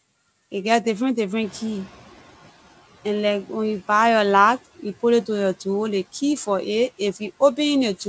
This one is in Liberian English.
ley geh different different key. And like when you buy yor lock, you put it to yor door, ley key for it- if you opening ley